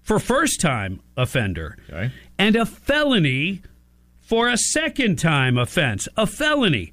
for first time offender okay. and a felony for a second time offense. A felony.